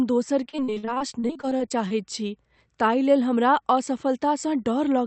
दोसरकेँ निराश नहि करय चाहैत छी ताहिलेल हमरा असफलतासँ डर